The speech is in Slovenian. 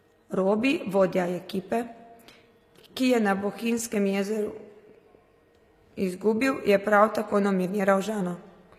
Robi, vodja ekipe, ki je na Bohinjskem jezeru izgubil, je prav tako nominiral Žana.